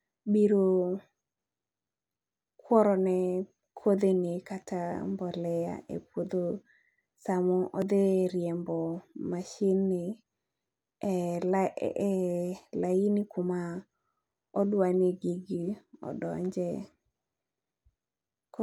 biro kworone kodhi ni kata mbolea e puodho samo odhi riembo mashin ni e laini kuma odwani gigi odonje.